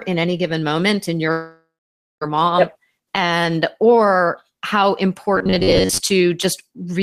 in any given moment. In your mom. Yep. And, or how important it is to just